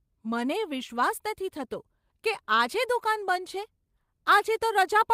મને વિશ્વાસ નથી થતો કે આજે દુકાન બંધ છે! આજે તો રજા